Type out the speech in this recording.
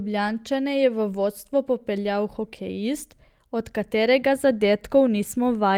Ljubljančane je v vodstvo popeljal hokejist, od katerega zadetkov nismo